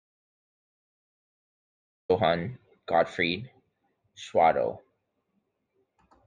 Johann Gottfried Schadow.